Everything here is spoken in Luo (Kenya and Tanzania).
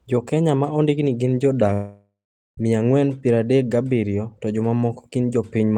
Jo Kenya ma ondiki ni gin jodak 437 to jomamoko gin jopiny